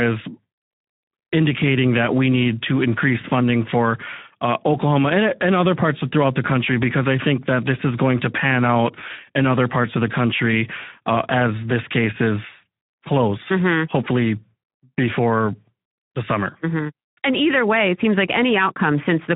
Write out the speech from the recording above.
as indicating that we need to increase funding for uh, Oklahoma and, and other parts of, throughout the country because I think that this is going to pan out in other parts of the country uh, as this case is closed, mm-hmm. hopefully before the summer. Mm-hmm. And either way, it seems like any outcome, since the